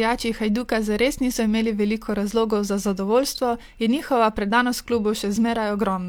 navijači Hajduka zares niso imeli veliko razlogov za zadovoljstvo, je njihova predanost klubu še zmeraj ogromna.